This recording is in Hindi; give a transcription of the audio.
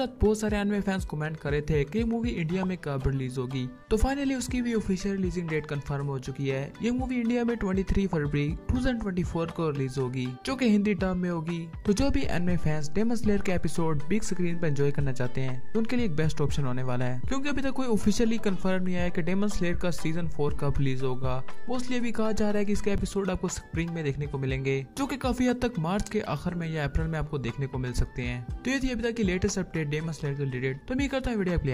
साथ बहुत सारे एनवे फैंस कमेंट कर रहे थे कि मूवी इंडिया में कब रिलीज होगी तो फाइनली उसकी भी ऑफिशियल रिलीजिंग डेट कंफर्म हो चुकी है ये मूवी इंडिया में 23 फरवरी 2024 को रिलीज होगी जो कि हिंदी टर्म में होगी तो जो भी एनमे फैंस डेमस लेर के एपिसोड बिग स्क्रीन पर एंजॉय करना चाहते हैं तो उनके लिए एक बेस्ट ऑप्शन होने वाला है क्योंकि अभी तक कोई ऑफिशियली कन्फर्म कंफर्म नहीं आया कि डेमन स्लेयर का सीजन फोर कब रिलीज होगा मोस्टली अभी कहा जा रहा है कि इसके एपिसोड आपको स्प्रिंग में देखने को मिलेंगे जो कि काफी हद तक मार्च के आखिर में या अप्रैल में आपको देखने को मिल सकते हैं तो ये थी अभी तक की लेटेस्ट अपडेट डेमन स्लेयर के रिलेटेड तो मैं करता हूँ वीडियो